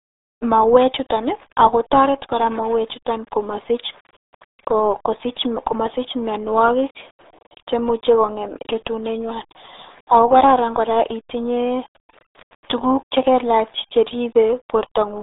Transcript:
mauweek chutoon ii ako taretii kora mauek chutoon ii komasich ko komasiich mianwagik chemuchei kongem rutuneet nywaany ago kararan kora itinyei tuguuk che lelaach cheribe borto nguung